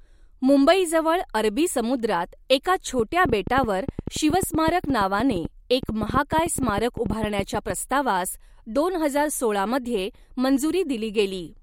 मुंबईजवळ अरबी समुद्रात एका छोट्या बेटावर शिवस्मारक नावाने एक महाकाय स्मारक उभारण्याच्या प्रस्तावास दोन हजार सोळा मध्ये मंजुरी दिली गेली.